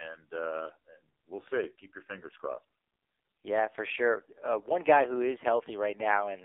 and uh, and we'll see. Keep your fingers crossed. Yeah, for sure. Uh, one guy who is healthy right now, and